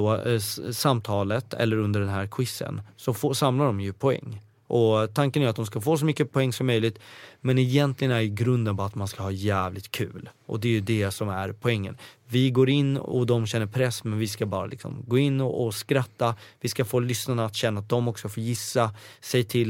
då, eh, samtalet eller under den här quizen så får, samlar de ju poäng. Och tanken är att de ska få så mycket poäng som möjligt. Men egentligen är ju grunden bara att man ska ha jävligt kul. Och det är ju det som är poängen. Vi går in och de känner press, men vi ska bara liksom gå in och, och skratta. Vi ska få lyssnarna att känna att de också får gissa sig till